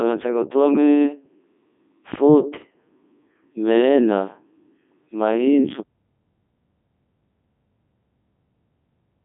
antsaiko atoane foty, mena, maintso,